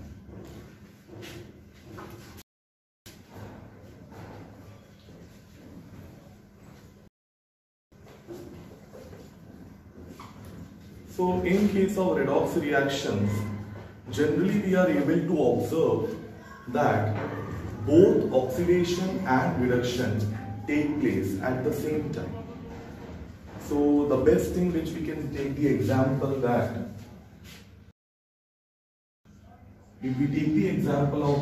So in case of redox reactions, generally we are able to observe that both oxidation and reduction take place at the same time. So the best thing which we can take the example that if we take the example of